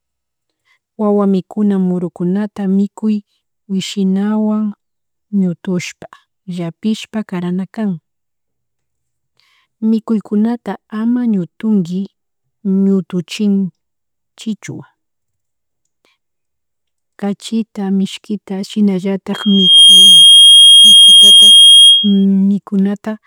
wawa mikuna murukunta mikuy wishinawan ñutushpa, llapishpa karanakan, mikuykunta ama ñutunkin ñutuchin chichu, cachita, mishkita shinallatik mikutata mikunata